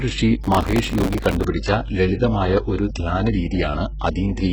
മഹേഷ് യോഗി കണ്ടുപിടിച്ച ലളിതമായ ഒരു ധ്യാനരീതിയാണ് അതീന്ദ്രീയ